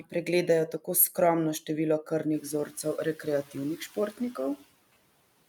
pregledajo tako skromno število krvnih vzorcev rekreativnih športnikov?